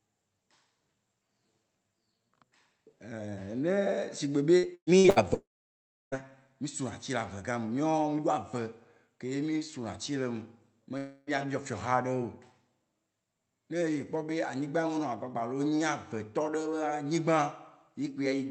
ne shigbe be mí yi avegã mí so na atsi le ave gã me. Míawo mí ɖo ave keye mí sona atsi le eme. Menyi mía biɔ fiɔha ɖe wó oo. Ne ekpɔ be anyigba me nɔa gbagbalo, enyi avetɔ ɖe be anyigba, ye kpoe ayi